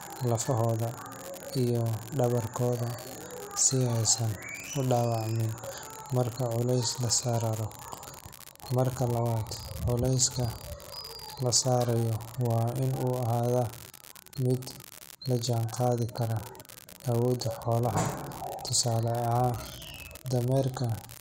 lafahooda iyo dhabarkooda, si aysan u dhaawacmin marka culays lagu raro. Marka labaad, culayska la saarayo waa in uu ahaadaa mid la jaan qaadi kara awoodda xoolaha—tusaale ahaan dameerka